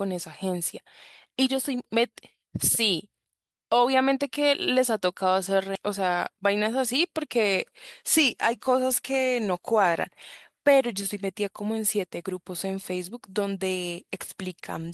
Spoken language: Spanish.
con esa agencia. Y yo estoy met, sí, Obviamente que les ha tocado hacer o sea, vainas así, porque sí, hay cosas que no cuadran, pero yo estoy metida como en siete grupos en Facebook donde explican